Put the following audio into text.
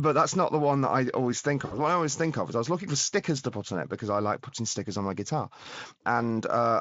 but that's not the one that I always think What I always think of is I was looking for stickers to put on it because I like putting stickers on my guitar, and uh,